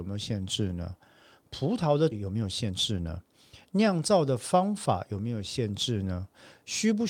没有限制呢？葡萄的有没有限制呢？酿造的方法有没有限制呢？需不